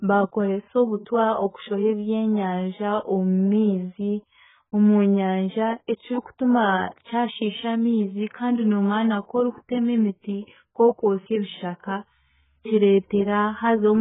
baakoresa obutwa okushoha ebyenyanja omu miizi omu nyanja ekirikutuma kyashiisha amiizi kandi noomanya na ku orikutema emiti, ku orikwosa ebishaka kireetera haazaho